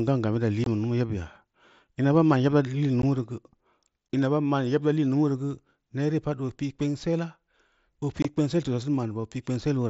gam game da lii beu nunu yebbu beya, in ban ma’n yeba tiin beu numu reu geu, in ban ma’n yeb da liin lumu reu geu neere pad oo pi’ kpensela, oo pi’ kpengsel tusa dan man neu ba, oo pi’ kpensel bu